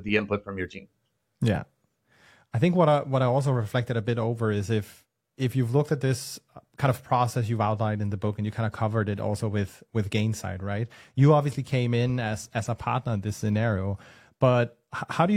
the input from your team. Yeah, I think what I what I also reflected a bit over is if if you've looked at this uh, kind of process you've outlined in the book and you kind of covered it also with with gainsight right you obviously came in as as a partner in this scenario but how do